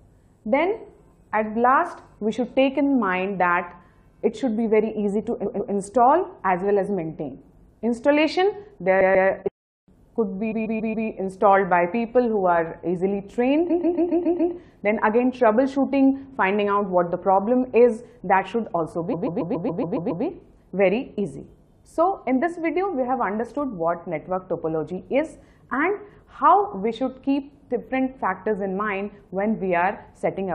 Then at last we should take in mind that it should be very easy to install as well as maintain. Installation there could be installed by people who are easily trained then again troubleshooting finding out what the problem is that should also be very easy. So in this video we have understood what network topology is and how we should keep different factors in mind when we are setting